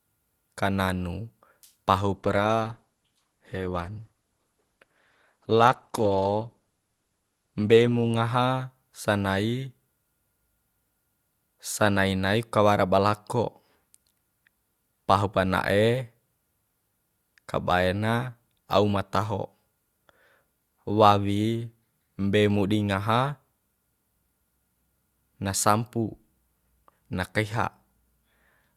Kananu pahupra hewan lako mbeimu ngaha sanai sanai naik kawara ba lako pahupa na'e kabae na au ma taho wawi mbei mu di ngaha na sampu na kaiha